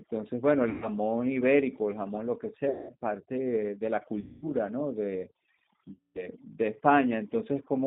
Entonces, bueno, el jamón ibérico, el jamón lo que sea, parte de, de la cultura, ¿no? De, de, de España. Entonces, ¿cómo